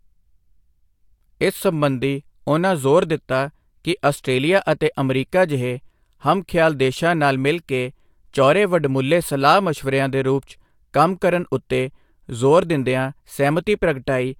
ਇਸ ਸਬੰਧੀ, ਉਨ੍ਹਾਂ ਜ਼ੋਰ ਦਿੱਤਾ ਕਿ ਆਸਟ੍ਰੇਲੀਆ ਅਤੇ ਅਮਰੀਕਾ ਜਿਹੇ ਹਮ ਖ਼ਿਆਲ ਦੇਸ਼ਾਂ ਨਾਲ ਮਿਲ ਕੇ ਚੌਹਰੇ ਵਡਮੁੱਲੇ ਸਲਾਹ ਮਸ਼ਵਰਿਆਂ ਦੇ ਰੂਪ 'ਚ ਕੰਮ ਕਰਨ ਉੱਤੇ ਜ਼ੋਰ ਦਿੰਦਿਆਂ ਸਹਿਮਤੀ ਪ੍ਰਗਟਾਈ